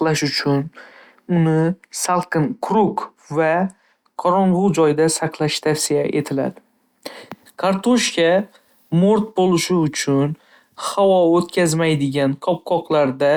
saqlash uchun uni salqin, quruq va qorong'i joyda saqlash tavsiya etiladi. Kartoshka mo'rt bo'lishi uchun havo o'tkazmaydigan qopqoqlarda